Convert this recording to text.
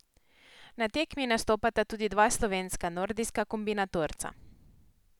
Na tekmi nastopata tudi dva slovenska nordijska kombinatorca.